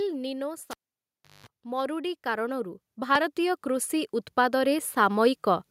Niño ମରୁଡ଼ି କାରଣରୁ ଭାରତୀୟ କୃଷି ଉତ୍ପାଦରେ ସାମୟିକ